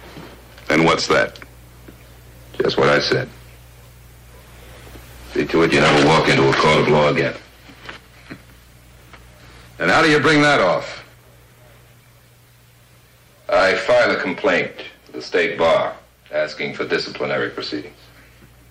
And what's that? Just what I said. See to it you never walk into a court of law again. And how do you bring that off? I file a complaint with the state bar asking for disciplinary proceedings.